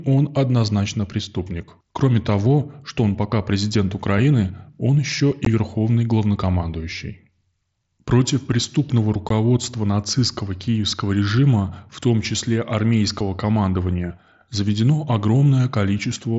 он однозначно преступник. Кроме того, что он пока президент Украины, он еще и верховный главнокомандующий. Против преступного руководства нацистского киевского режима, в том числе армейского командования, заведено огромное количество